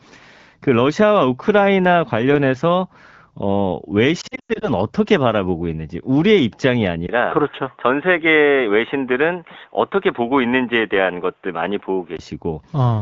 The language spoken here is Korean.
그 러시아와 우크라이나 관련해서 어, 외신들은 어떻게 바라보고 있는지 우리의 입장이 아니라 그렇죠. 전 세계 외신들은 어떻게 보고 있는지에 대한 것들 많이 보고 계시고 어.